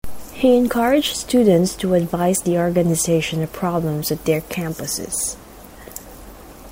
He encouraged students to advise the organization of problems at their campuses.